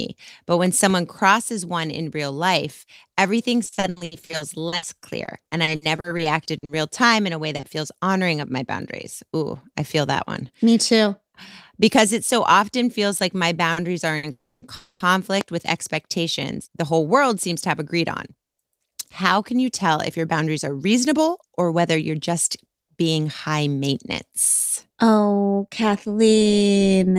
me. But when someone crosses one in real life, everything suddenly feels less clear. And I never react in real time in a way that feels honoring of my boundaries. Ooh, I feel that one. Me too. Because it so often feels like my boundaries are in conflict with expectations the whole world seems to have agreed on. How can you tell if your boundaries are reasonable or whether you're just being high maintenance? Oh, Kathleen.